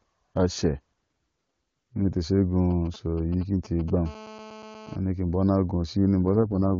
ashe ubin e inte she gó ushe u yiki inte igbam. ane kee imbɔɔ a ni a. gó shii ni imbɔɔ a shakpe na